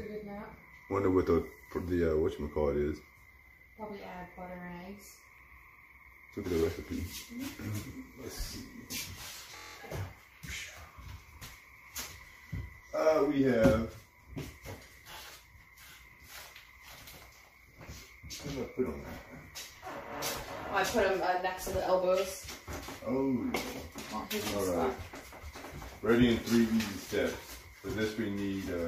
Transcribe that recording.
Wonder what the, the uh, whatchamacallit is. Probably add butter and eggs. Look at the recipe. Mm-hmm. Let's see. Uh, we have I'm gonna put them there. I put them uh, next to the elbows. Oh, yeah. All right. Ready in three easy steps. For this, we need uh,